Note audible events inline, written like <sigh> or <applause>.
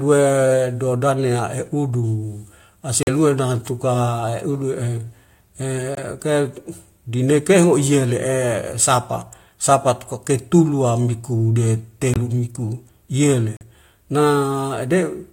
duwe doadarlinea na eh udu aselua dahan tuka ae udu <hesitation> dineke ho;o yele'e sapa sapa tukaketu lua miku die telu miku yele na edew